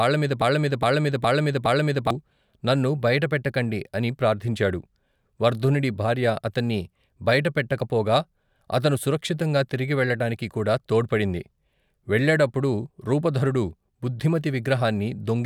నన్ను బయటపెట్టకండి! అని ప్రార్థించాడు, వర్ధనుడి భార్య అతన్ని బయట పెట్టకపోగా అతను సురక్షితంగా తిరిగి వెళ్ళటానికి కూడా తోడ్పడింది.వెళ్ళేటప్పుడు రూపధరుడు బుద్ధిమతి విగ్రహాన్ని